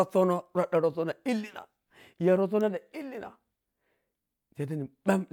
rossonoo ɗai illina said ai in ɓang